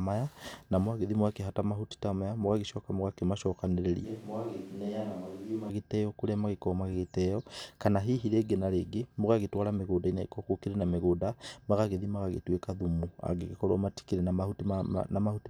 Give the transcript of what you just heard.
maya na mwagithiĩ mwakĩhata mahuti ta maya mũgagĩcoka mũkamacokanĩrĩria. Mũgakĩneana magĩthiĩ magagĩteo kũrĩa magĩkoragwo magĩgĩteo. Kana hihi rĩngĩ na rĩngĩ magagĩtwarwo mĩgũnda-inĩ akorwo gũkĩrĩ na mĩgũnda magagĩthi magagĩtuĩka thumu angĩgĩkorwo matikĩrĩ na mahuti